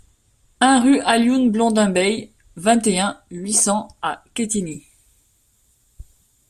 un rue Alioune Blondin Beye, vingt et un, huit cents à Quetigny